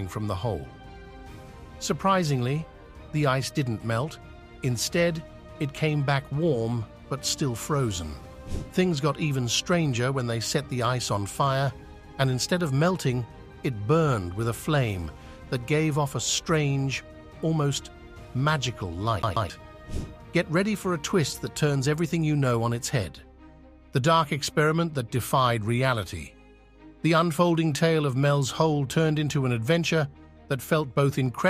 from the hole. Surprisingly, the ice didn't melt. Instead, it came back warm but still frozen. Things got even stranger when they set the ice on fire and instead of melting, it burned with a flame that gave off a strange, almost magical light. Get ready for a twist that turns everything you know on its head. The dark experiment that defied reality. The unfolding tale of Mel's Hole turned into an adventure that felt both